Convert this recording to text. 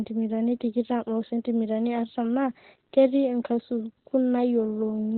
sentimitani tikitam o sentimitani artam naa ketii nkasukun naayiolounyeki.